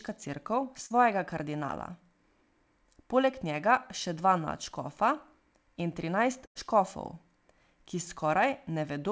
cerkev svojega kardinala, poleg njega še dva nadškofa in trinajst škofov, ki skoraj ne vedo,